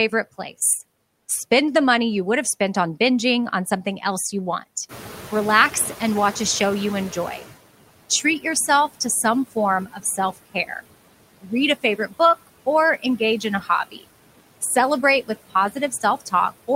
favorite place, spend the money you would have spent on binging on something else you want, relax and watch a show you enjoy, treat yourself to some form of self care, read a favorite book, or engage in a hobby. Celebrate with positive self talk or